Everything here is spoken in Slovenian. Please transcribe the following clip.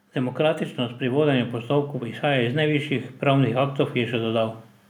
Demokratičnost pri vodenju postopkov izhaja iz najvišjih pravnih aktov, je še dodal.